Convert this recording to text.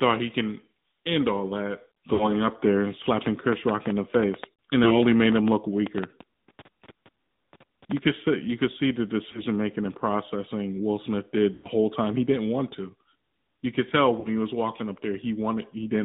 thought he can end all that up there and slapping Chris Rock in the face, and it only made him look weaker. You could see, you could see the decision making and processing Will Smith did whole time. He didn't want to. You could tell when he was walking up there, he wanted, he didn't